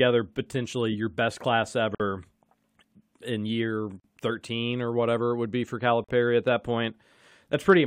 together potentially your best class ever in year 13 or whatever it would be for Calipari at that point. That's pretty